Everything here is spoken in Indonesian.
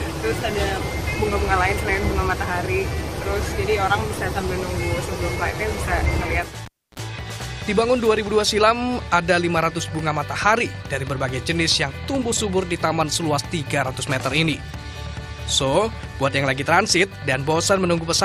Terus ada bunga-bunga lain selain bunga matahari. Terus jadi orang bisa sambil nunggu sebelum flightnya bisa melihat. Dibangun 2002 silam, ada 500 bunga matahari dari berbagai jenis yang tumbuh subur di taman seluas 300 meter ini. So, buat yang lagi transit dan bosan menunggu pesawat,